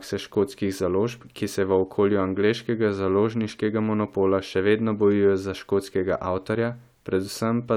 škotskih založb, ki se v okolju angleškega založniškega monopola še vedno bojujejo za škotskega avtorja, predvsem pa